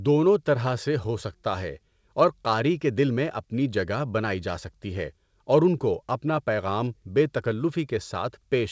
دونوں طرح سے ہو سکتا ہے اور قاری کے دل میں اپنی جگہ بنائی جا سکتی ہے اور ان کو اپنا پیغام بے تکلفی کے ساتھ پیش